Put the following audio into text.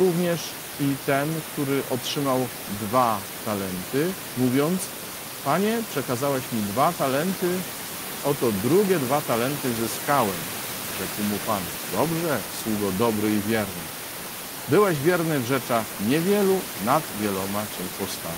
również i ten, który otrzymał dwa talenty, mówiąc: Panie, przekazałeś mi dwa talenty, oto drugie dwa talenty zyskałem. Rzekł mu Pan: Dobrze, sługo dobry i wierny. Byłeś wierny w rzeczach niewielu, nad wieloma cię postawię.